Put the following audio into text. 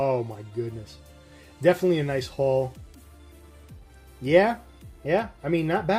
Oh my goodness. Definitely a nice haul. Yeah. Yeah. I mean, not